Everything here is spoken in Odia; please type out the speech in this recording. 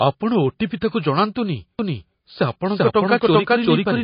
ଆପଣ ଓ.ଟି.ପି. ତା'କୁ ଜଣାନ୍ତୁନି । ସେ ଆପଣଙ୍କ ଟଙ୍କା ଚୋରି କରିନେଇପାରେ ।